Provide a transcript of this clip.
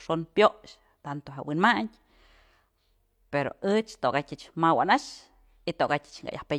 pyoxë tanto je'e wi'inmandyë pero ëch tokatyëch maw anaxë y tokatyëch ka yaj